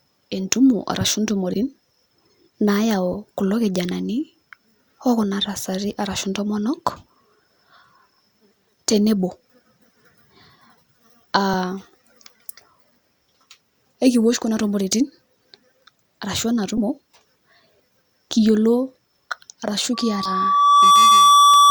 entumo arashu intumoritin, nayau kulo kijanani, okuna tasati arashu ntomonok, tenebo. Ekiwosh kuna tumoritin, arashu enatumo, kiyiolo arashu kiata entoki